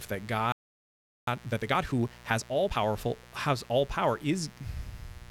that God, that the God who has all powerful, has all power, is